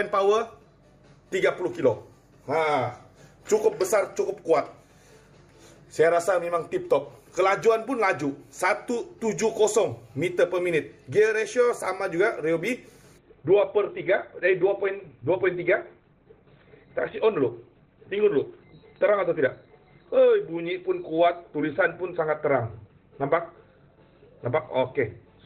power 30 kilo. Ha, cukup besar, cukup kuat. Saya rasa memang tip top. Kelajuan pun laju, 170 meter per menit. Gear ratio sama juga, Ryobi 2 per 3 eh 3 kita kasih on dulu tinggi dulu terang atau tidak Hei, eh, bunyi pun kuat tulisan pun sangat terang nampak nampak oke okay.